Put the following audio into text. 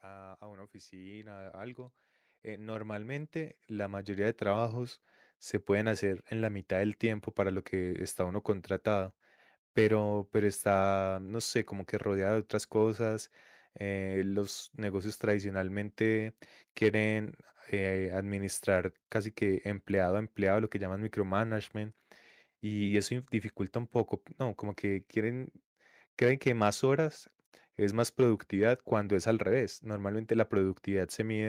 a, a una oficina, a algo, eh, normalmente la mayoría de trabajos se pueden hacer en la mitad del tiempo para lo que está uno contratado pero, pero está, no sé, como que rodeada de otras cosas. Eh, los negocios tradicionalmente quieren eh, administrar casi que empleado a empleado, lo que llaman micromanagement, y eso in- dificulta un poco, no, como que quieren, creen que más horas es más productividad cuando es al revés. Normalmente la productividad se mide